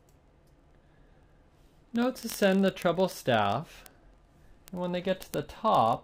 Note to send the treble staff, and when they get to the top,